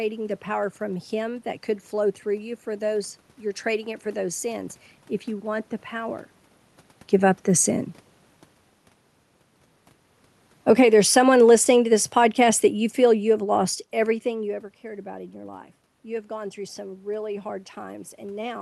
trading, the power from Him that could flow through you for those, you're trading it for those sins. If you want the power, give up the sin. Okay, there's someone listening to this podcast that you feel you have lost everything you ever cared about in your life. You have gone through some really hard times, and now,